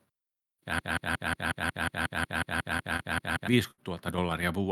ja hän 50 000 dollaria